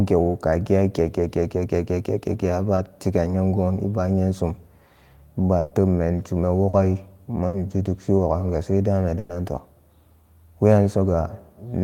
gero kagi a gewoka a gee gee gee gee a batigan nyam goonbu ibanya sun iba tem ne jusuma wogi buman nju duksi wogan se dame denan toh weyan soge